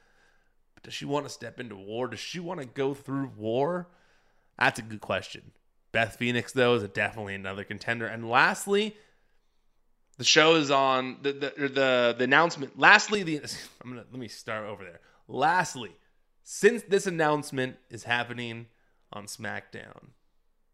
But does she want to step into war? Does she want to go through war? That's a good question. Beth Phoenix, though, is definitely another contender. And lastly, the show is on the the the, the announcement. Lastly, the I'm gonna let me start over there. Lastly, since this announcement is happening on SmackDown,